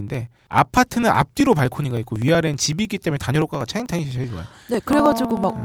것들인데 아파트는 앞뒤로 발코니가 있고 위아래는 집이 있기 때문에 단열 효과가 차이타이 제일 좋아요. 네, 그래가지고 아~ 막